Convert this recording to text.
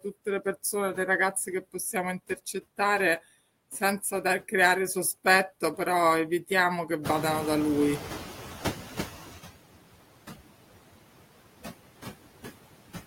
tutte le persone, le ragazze che possiamo intercettare senza dar- creare sospetto, però evitiamo che vadano da lui.